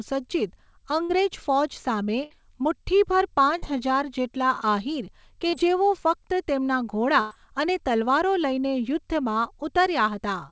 સુસજ્જિત અંગ્રેજ ફૌજ સામે મુઠ્ઠીભર પાંચ હજાર જેટલા આહીર કે જેઓ ફક્ત તેમના ઘોડા અને તલવારો લઈને યુદ્ધમાં ઉતર્યા હતા.